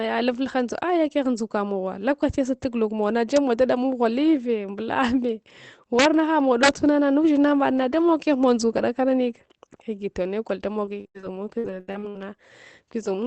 ahdinaya vlanhant dziva aya keghd ndsuka mawa hokachi sai ghikamuwa sai jebumuchla da damau ghwa live mblance warnaka muwa dota nama nana uzhinha madna damog kegh muwo ndsuka dakanami agito negol damogi kwusa mun kwasa dadamuunsa kwusa mun